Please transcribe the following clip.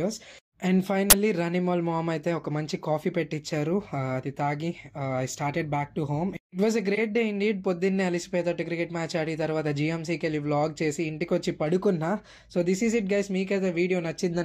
videos and finally రనిమల్ mom అయితే ఒక మంచి కాఫీ పెట్టించారు అది తాగి I started back to home it was a great day indeed పొద్దున్నే అలిసిపోయేటట్టు క్రికెట్ మ్యాచ్ ఆడి తర్వాత జిఎంసీకి వెళ్ళి వ్లాగ్ చేసి ఇంటికి వచ్చి పడుకున్నా so this is it guys మీకైతే వీడియో నచ్చిందని